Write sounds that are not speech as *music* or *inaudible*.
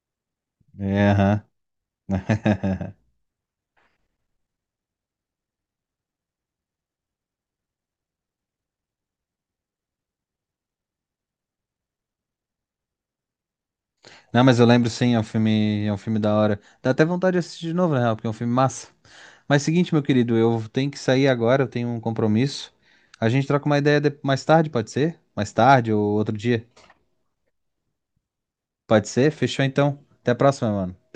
É, aham. *laughs* Não, mas eu lembro sim, é um filme, é um filme da hora. Dá até vontade de assistir de novo, na real, porque é um filme massa. Mas seguinte, meu querido, eu tenho que sair agora, eu tenho um compromisso. A gente troca uma ideia de- mais tarde, pode ser? Mais tarde ou outro dia. Pode ser? Fechou então. Até a próxima, mano. Até